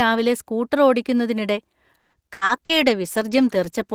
രാവിലെ സ്കൂട്ടർ ഓടിക്കുന്നതിനിടെ കാക്കയുടെ വിസർജ്ജ്യം തെറിച്ചപ്പോൾ